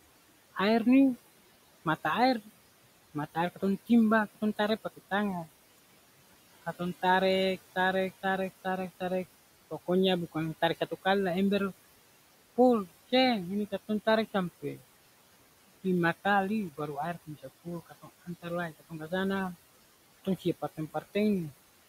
aer ni, mata aer, mata aer katong timba, katong tarek pake tangan. Katong tarek, tarek tarek tarek tarek, pokonya bukang tarek satu kali la ember pul, seng. Ini katong tarek sampe lima tali baru aer bisa pul katong antar lai, katong kasana, katong siap parteng-parteng ni.